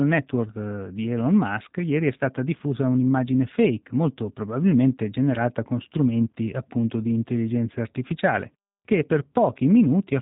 network eh, di Elon Musk ieri è stata diffusa un'immagine fake, molto probabilmente generata con strumenti appunto di intelligenza artificiale, che per pochi minuti ha